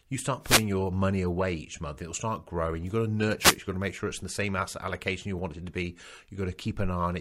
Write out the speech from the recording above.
You start putting your money away each month, it'll start growing. You've got to nurture it, you've got to make sure it's in the same asset allocation you want it to be. You've got to keep an eye on it,